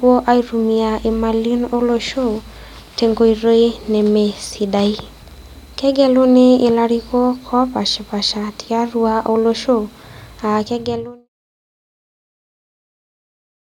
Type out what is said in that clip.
aitumia imali olosho tenkoitoi nemesidai . Kegeluni ilarikok opashapasha taiatua olosho aa kegeluni orais neguluni irbungei